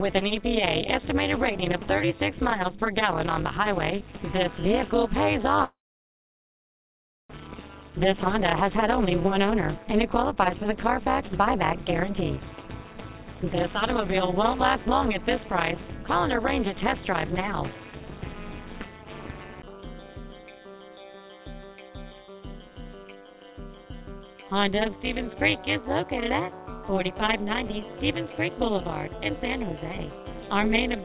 With an EPA estimated rating of 36 miles per gallon on the highway, this vehicle pays off This Honda has had only one owner, and it qualifies for the Carfax buyback guarantee. This automobile won't last long at this price. Call and arrange a test drive now. Honda of Stevens Creek is located at 4590 Stevens Creek Boulevard in San Jose. Our main